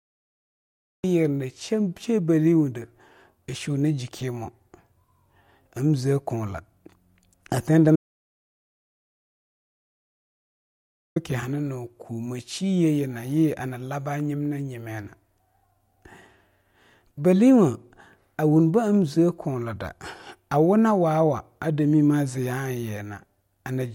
yinan sheai baleauwei dea a shunne jiki mo ham zea kunlag a atuedim biki hani nu kume shiyeyina yea ani laa bii nyim-ni nyinme na baleauwei a wung bii am zea kunlungda a wuh nii waa wa a dami maa zii ya eing yii naa hani